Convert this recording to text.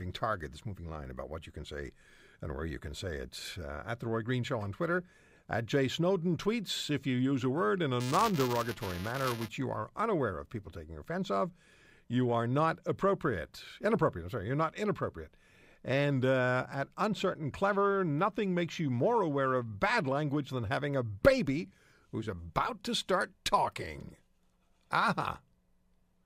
target, this moving line about what you can say and where you can say it. Uh, at The Roy Green Show on Twitter, at Jay Snowden tweets if you use a word in a non derogatory manner which you are unaware of people taking offense of, you are not appropriate. Inappropriate, I'm sorry, you're not inappropriate. And uh, at Uncertain Clever, nothing makes you more aware of bad language than having a baby who's about to start talking. Aha.